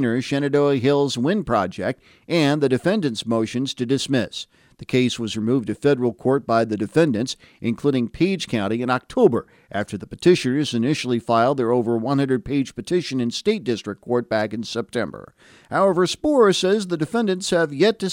Shenandoah Hills Wind Project and the defendant's motions to dismiss. The case was removed to federal court by the defendants, including Page County, in October after the petitioners initially filed their over 100 page petition in state district court back in September. However, Spohr says the defendants have yet to